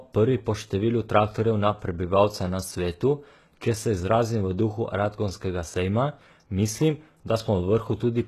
prvi po številu traktorjev na prebivalca na svetu, če se izrazim v duhu radgonskega sejma, mislim, da smo v vrhu tudi